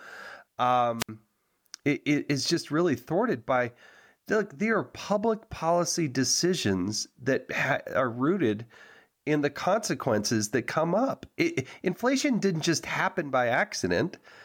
um, it, it's just really thwarted by Like, there are public policy decisions that ha- are rooted in the consequences that come up. It, inflation didn't just happen by accident